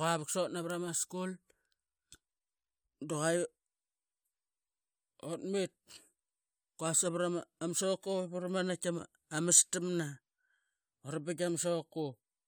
vuksot navarama school du qua savarama soku. Ura manait tama amastamna, ura bigiam tama soku.